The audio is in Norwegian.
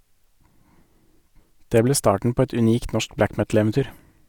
Det ble starten på et unikt norsk black metal-eventyr.